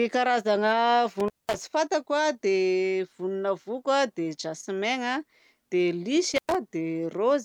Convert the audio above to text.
karazana fantako a dia voninavoko dia jasmin lisy dia raozy